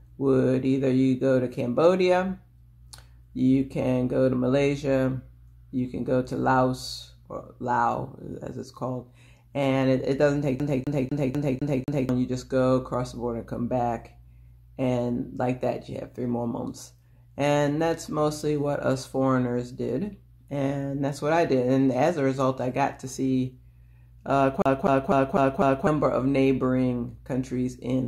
would either you go to Cambodia, you can go to Malaysia, you can go to Laos or Lao, as it's called, and it, it doesn't take long. You just go across the border, come back, and like that, you have three more months. And that's mostly what us foreigners did, and that's what I did. And as a result, I got to see uh, quite number of neighboring countries in